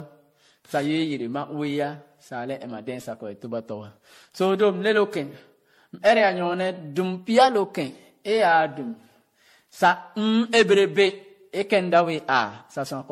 sa ye yere ma ue sa a le en-ma dee sa kɔ e tōp ba to so lo m le lo kèn ɛrɛ a nyorne dum dum pya lo kèn āa e a dum sa m ɛbɛrɛ bɛ e kèn m da wɛɛ āā sa sua